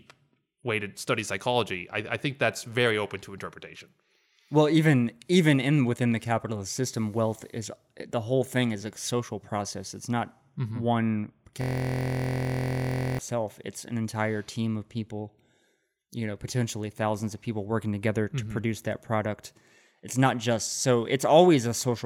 way to study psychology, I, I think that's very open to interpretation. Well, even even in within the capitalist system, wealth is the whole thing is a social process. It's not mm-hmm. one himself. It's an entire team of people, you know, potentially thousands of people working together to mm-hmm. produce that product. It's not just so it's always a social